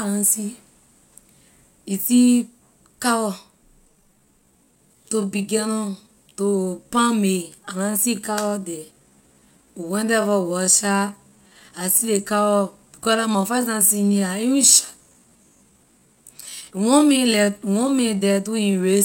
I na see you see cow to buchana to palm made I na see cow the we went the for workshop I see ley cow because la my first time seeing it I even shout one man le- one man the too he